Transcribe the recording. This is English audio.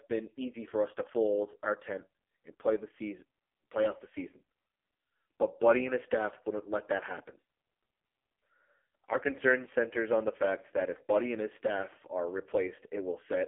been easy for us to fold our tent and play the season, play out the season. But Buddy and his staff wouldn't let that happen. Our concern centers on the fact that if Buddy and his staff are replaced, it will set